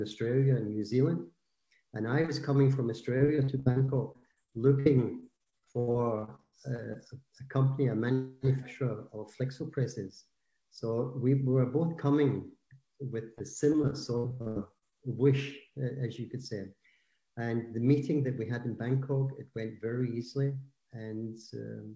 Australia and New Zealand. And I was coming from Australia to Bangkok, looking for uh, a company, a manufacturer of flexo presses. So we were both coming with a similar sort of a wish, uh, as you could say. And the meeting that we had in Bangkok, it went very easily, and um,